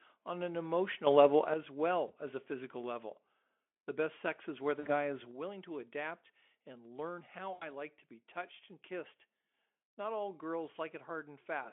on an emotional level as well as a physical level. The best sex is where the guy is willing to adapt and learn how like to be touched and kissed. Not all girls like it hard and fast.